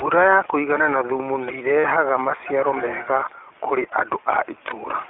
Mbũra ya kũigana na thumu nĩirehaga maciaro mega kũrĩandũ a itura